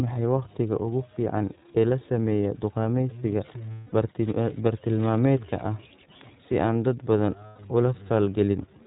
maxay waqtiga ugu fiican ee la sameeyo dukaamaysiga bartilmaameedka ah si aanan dad badan ula falgelin